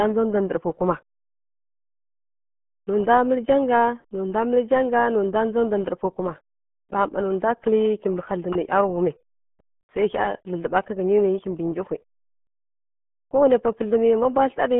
ndza ndwa ndǝrǝ pughǝ kuma. Nǝ ndwa mǝlǝ janga nǝ ndwa mǝlǝ janga nǝ ndwa ndza ndwa ndǝrǝ pughǝ kuma, gha mma nǝ ndwa kǝlǝ kimbǝ hadlǝn nǝ yarighumi swai hya dlǝdlǝɓa ka ghǝnyi nǝ kimbǝ nggihwi. Kowanai pwa pǝdlǝm ma mbwa thlarǝ